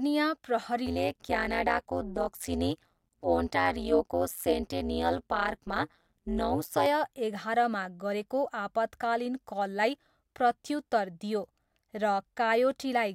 प्रहरीले क्यानाडाको दक्षिणी ओन्टारियोको सेन्टेनिअल पार्कमा नौ सय एघाह्रमा गरेको आपतकालीन कललाई प्रत्युत्तर दियो र कायोटीलाई